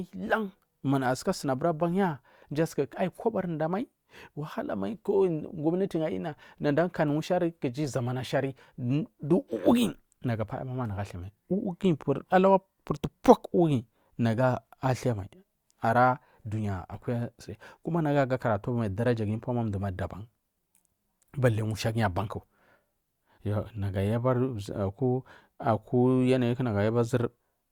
lan lan ma daya suka asini aburi aban dugi aiyi kobori damal gwamate jangu amul ama kuji zaman ashari nagu apaya ma nagu althai mai musha du a lawa purta puck nagu du koboguyi ara ɗuniya kuma manage aiyi akaratu ku mai magu inda upoma mdu ma daban bali musha guyi gay aba zur aban